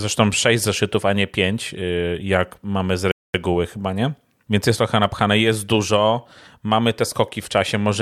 zresztą 6 zeszytów, a nie 5, y, jak mamy z reguły chyba, nie? Więc jest trochę napchane, jest dużo. Mamy te skoki w czasie, może